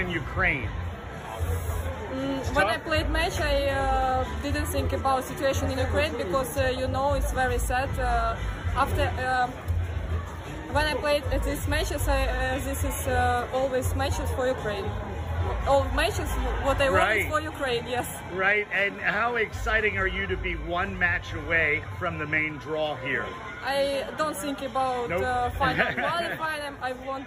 in Ukraine? Mm, when I played match, I uh, think about situation in Ukraine because uh, you know it's very sad. Uh, after uh, when I played these matches, I, uh, this is uh, always matches for Ukraine. All oh, matches, what I right. want is for Ukraine, yes. Right, and how exciting are you to be one match away from the main draw here? I don't think about nope. uh, final qualifying. Um, I want